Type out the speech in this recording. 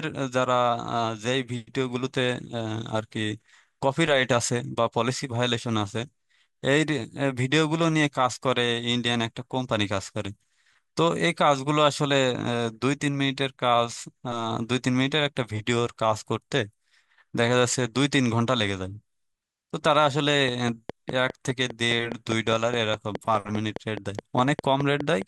যারা আহ, যেই ভিডিওগুলোতে আহ, আর কি কপিরাইট আছে বা পলিসি ভায়োলেশন আছে এই রে- আহ, ভিডিওগুলো নিয়ে কাজ করে ইন্ডিয়ান একটা কোম্পানি কাজ করে তো এই কাজগুলো আসলে আহ, দুই তিন মিনিটের কাজ আহ, দুই তিন মিনিটের একটা ভিডিওর কাজ করতে দেখা যাচ্ছে দুই তিন ঘন্টা লেগে যায় তো তারা আসলে আহ, এক থেকে দেড় দুই ডলার এরকম পার মিনিট রেট দেয় অনেক কম রেট দেয়